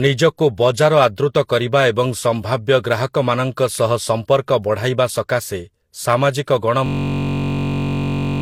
ନିଜକୁ ବଜାର ଆଦୃତ କରିବା ଏବଂ ସମ୍ଭାବ୍ୟ ଗ୍ରାହକମାନଙ୍କ ସହ ସମ୍ପର୍କ ବଢ଼ାଇବା ସକାଶେ ସାମାଜିକ ଗଣମାଧ୍ୟମ